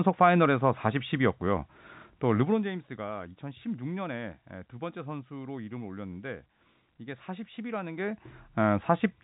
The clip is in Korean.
연속 파이널에서 40-10이었고요. 또 르브론 제임스가 2016년에 예, 두 번째 선수로 이름을 올렸는데 이게 40-10이라는 게 40점과